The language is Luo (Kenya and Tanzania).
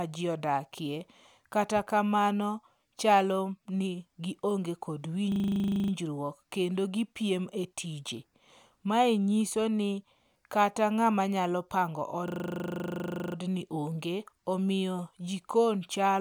ji odakie. Kata kamano, chalo ni gionge kod winjruok kendo gipiem e tije. Mae nyisoni kata ng'ama nyalo pango odni onge, omiyo jikon chalo